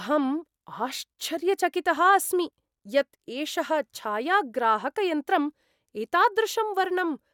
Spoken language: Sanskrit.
अहं आश्चर्यचकितः अस्मि यत् एषः छायाग्राहकयन्त्रं एतादृशं वर्णं